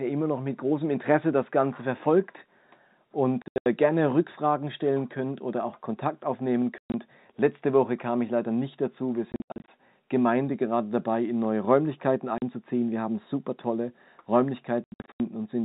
ihr immer noch mit großem Interesse das Ganze verfolgt und äh, gerne Rückfragen stellen könnt oder auch Kontakt aufnehmen könnt. Letzte Woche kam ich leider nicht dazu. Wir sind als Gemeinde gerade dabei, in neue Räumlichkeiten einzuziehen. Wir haben super tolle Räumlichkeiten gefunden und sind